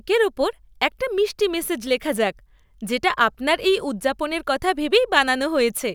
কেকের ওপর একটা মিষ্টি মেসেজ লেখা যাক, যেটা আপনার এই উদযাপনের কথা ভেবেই বানানো হয়েছে।